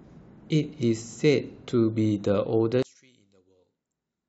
it is said to be the oldest tree in the world